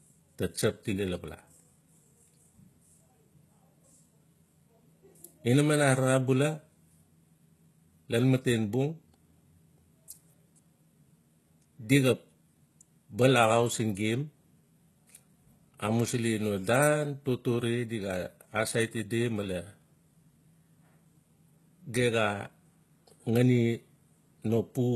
ta tsap tile lapala. Inaman arara bula ian maten bung dixap bal axau siin gem amusili no daan totore di xa asaiti di male ge xa ngani nopun